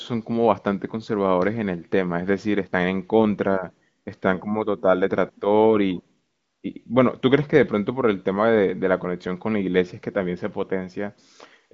son como bastante conservadores en el tema, es decir, están en contra, están como total detractor y, y bueno, ¿tú crees que de pronto por el tema de, de la conexión con la iglesia es que también se potencia